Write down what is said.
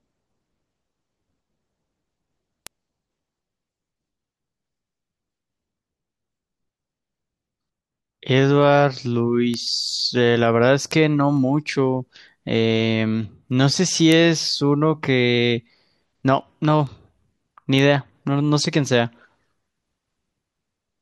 Edward Luis, eh, la verdad es que no mucho. Em, no sé si es uno que... No, no, ni idea. No, no sé quién sea.